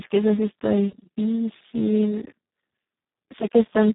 que esa sí está difícil. Sé que está entre